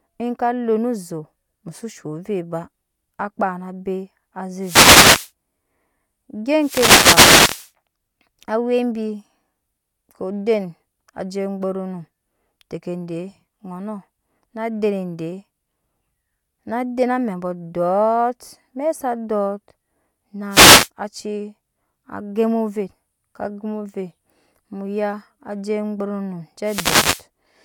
In ka le no zoo muso shaŋ ovet ba akpa na be azeze gya ke vaa awe bi ko den ajei gburunum teke de oŋɔnɔ na den de na den amɛbo dɔɔt mɛk sa dɔɔt na ci gema ovet ka gema ovet muya ajei gburunum je dɔɔt